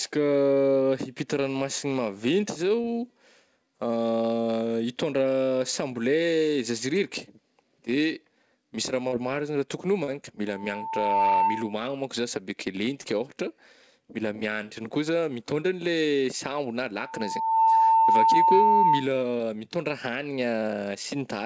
Izy ka hipita ranomasigna maventy zaho hitôndra sambolay zah zy reriky, de misy raha maromaro zany atokogny homagniko, mila miagnatra milomagno manko zah sabeky hilentika ôhatra, mila miagnatra ihagny koa zah mitôndra agn'le sambo na lakagna zegny, avy akeo koa oh mila mitôndra hagnina sy ny